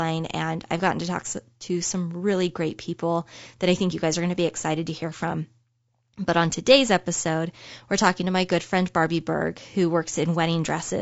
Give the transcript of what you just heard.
and I've gotten to talk to some really great people that I think you guys are going to be excited to hear from. But on today's episode, we're talking to my good friend Barbie Berg, who works in wedding dresses,